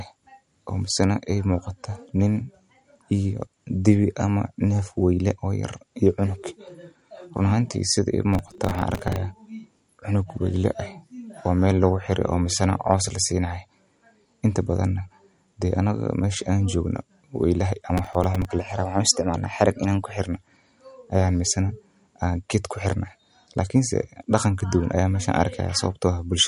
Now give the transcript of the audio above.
ah nin iyo naf iyo cunug weyla ah oo meel lagu xire oo coos lasiinayo anaga xariga ayaa kuxirnaa lakin meeshan